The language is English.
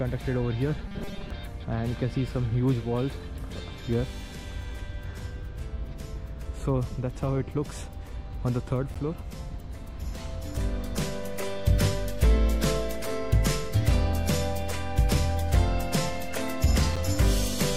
conducted over here and you can see some huge walls here so that's how it looks on the third floor